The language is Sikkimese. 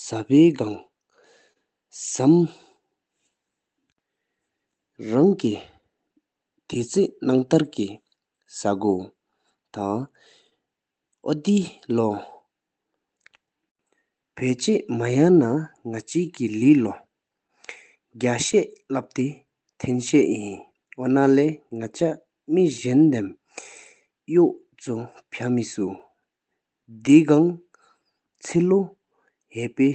ཐང་འོ་དེ་ལོ་ཕ་ཆེན་མ་ཡན་ན་ནག་ཆེ་ལེ་ལོ་གྱ་ཤ་ལབ་དེ་ཐན་ཤ་ཨིན། འོ་ན་ལེ་ནག་ཅ་མེ་ཟན་དེམ་ཡོའོ་ཕ་མེ་སུ་དེ་གང་ཆེ་ལུས་ཧ་བེ་སམ་ཆེ་ཤ་མེ་ལེ།